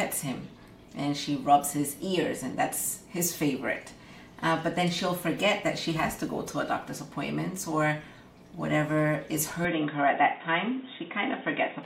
pets him, and she rubs his ears, and that's his favorite. Uh, but then she'll forget that she has to go to a doctor's appointment or whatever is hurting her at that time, she kind of forgets